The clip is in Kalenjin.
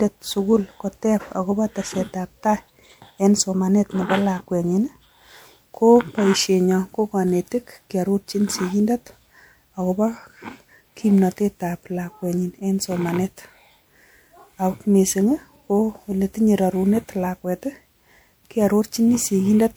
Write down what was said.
Eng sugul kotep somanet ap.lakwennyii Eng sugul koteepee kanetik tugun cheai lakwet Eng sugul akocham.